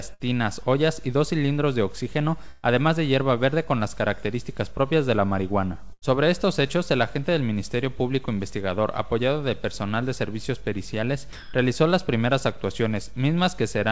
tinas, ollas y dos cilindros de oxígeno, además de hierba verde con las características propias de la marihuana. Sobre estos hechos, el agente del Ministerio Público Investigador, apoyado de personal de servicios periciales, realizó las primeras actuaciones, mismas que serán